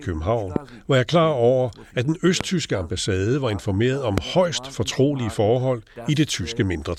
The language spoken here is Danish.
København var jeg klar over, at den østtyske ambassade var informeret om højst fortrolige forhold i det tyske mindretal.